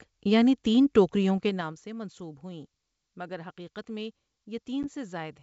یعنی تین ٹوکریوں کے نام سے منسوب ہوئیں مگر حقیقت میں یہ تین سے زائد